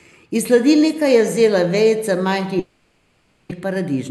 Iz hladilnika je vzela vejice majhnih paradižnikov.